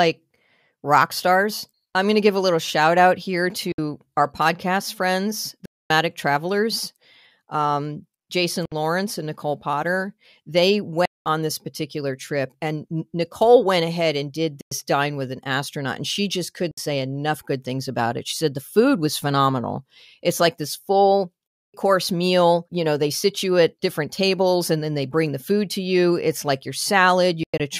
like rock stars I'm going to give a little shout out here to our podcast friends, the Nomadic Travelers, um, Jason Lawrence and Nicole Potter. They went on this particular trip, and Nicole went ahead and did this dine with an astronaut, and she just couldn't say enough good things about it. She said the food was phenomenal. It's like this full course meal. You know, they sit you at different tables and then they bring the food to you. It's like your salad. You get a